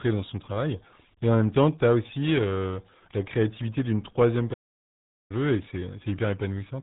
dans son travail. Et en même temps, tu as aussi euh, la créativité d'une troisième jeu, et c'est hyper épanouissant.